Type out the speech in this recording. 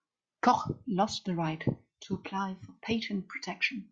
Koch lost the right to apply for patent protection.